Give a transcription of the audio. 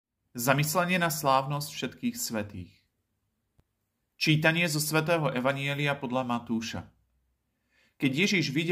Zamyslenie na slávnosť všetkých svetých. Čítanie zo svätého Evanielia podľa Matúša. Keď Ježiš videl